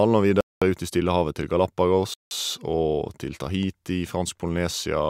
og videre ut i Stillehavet til Galapagos og til Tahiti, Fransk Polynesia,